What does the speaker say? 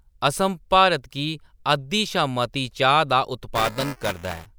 असम भारत गी अद्‌धी शा मती चाह्‌‌ दा उत्पादन करदा ऐ।